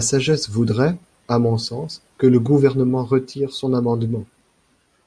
sagesse voudrait, à mon sens, que le Gouvernement retire son amendement.